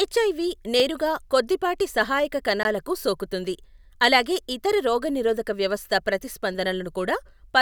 HIV నేరుగా కొద్దిపాటి సహాయక కణాలకు సోకుతుంది, అలాగే ఇతర రోగనిరోధక వ్యవస్థ ప్రతిస్పందనలను కూడా